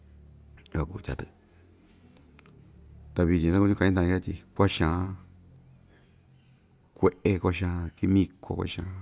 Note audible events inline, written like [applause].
yukuan kuu [unintelligible] ta vityin takuñu kaꞌin ndañika tyi kuaxan kueꞌe kuaxan quimico kuaxan